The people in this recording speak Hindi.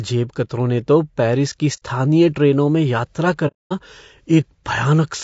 जेबकतरों ने तो पेरिस की स्थानीय ट्रेनों में यात्रा करना एक भयानक